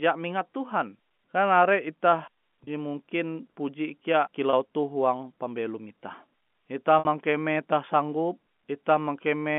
jak mengingat Tuhan. Kan arep itah ji mungkin puji kia kilau tu huang pembelum itah. Itah mangke meta sanggup Ita mengkeme